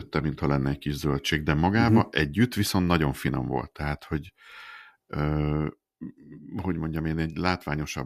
mintha lenne egy kis zöldség, de magába mm huh együtt viszont nagyon finom volt. Tehát, hogy ö, hogy mondjam, én egy látványosabb